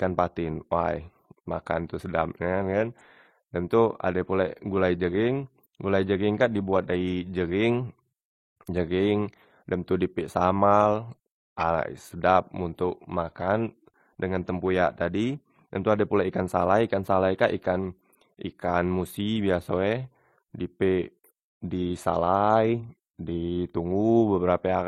ikan patin, way makan tu sedap nyan kan, dem tu ade pulek gulai jering, gulai jering kak diboat dayi jering, jering dem tu di pek samal ay sedap men ntok makan dengan tempoyak tadi, dem tu ade pulek ikan salai, ikan salai kak ikan ikan musi biaso e di pek di salai ditonggo beberape